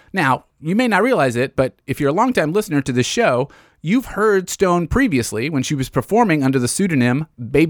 Now, you may not realize it, but if you're a longtime listener to this show, you've heard Stone previously when she was performing under the pseudonym Baby